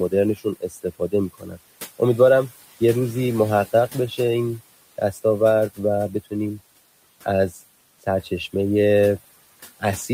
مدرنشون استفاده میکنن امیدوارم یه روزی محقق بشه این دستاورد و بتونیم از سرچشمه اصیلی